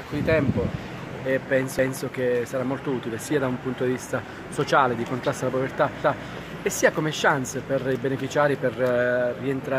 sacco di tempo e penso che sarà molto utile sia da un punto di vista sociale, di contrasto alla povertà e sia come chance per i beneficiari per eh, rientrare